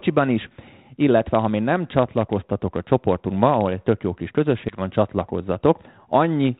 kocsiban is, illetve ha még nem csatlakoztatok a csoportunkba, ahol egy tök jó kis közösség van, csatlakozzatok. Annyi